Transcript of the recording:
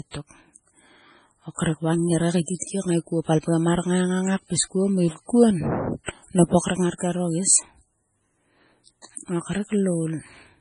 tok. O krek vang ngir ngai kaititgi kngai kuo pal pgem mar kngai ngai kpis kuon. Nop o krek ngar kero iis. O krek loul